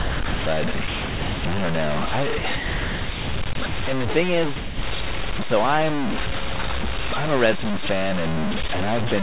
But I don't know. I and the thing is, so I'm I'm a Redskins fan and and I've been